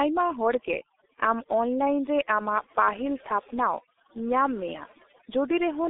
ᱟᱭᱢᱟ ᱦᱚᱲᱜᱮ ᱟᱢ ᱚᱱᱞᱟᱭᱤᱱ ᱨᱮ ᱟᱢᱟᱜ ᱯᱟᱹᱦᱤᱞ ᱛᱷᱟᱯᱱᱟᱣ ᱧᱟᱢ ᱢᱮᱭᱟ, ᱡᱩᱫᱤ ᱨᱮᱦᱚᱸ